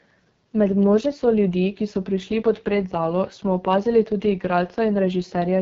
Med množico ljudi, ki so prišli podpret Zalo, smo opazili tudi igralca in režiserja